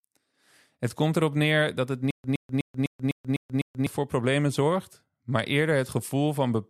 Het komt erop neer dat het niet voor problemen zorgt, maar eerder het gevoel van